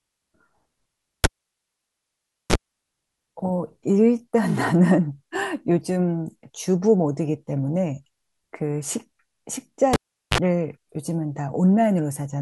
어, 일단 나는 요즘 주부 모드이기 때문에 그 식, 식자재를 요즘은 다 온라인으로 사잖아.